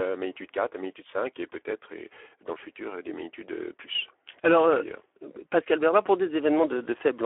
euh, magnitude 4, à magnitude 5 et peut-être dans le futur des magnitudes plus. Alors, euh, hein. Pascal Bernard, pour des événements de, faible